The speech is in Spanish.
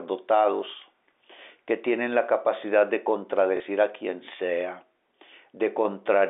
superdotados que tienen la capacidad de contradecir a quien sea, de contrariar